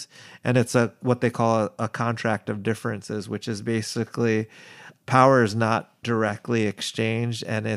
and it's a what they call a, a, contract of differences which is basically power is not directly exchanged and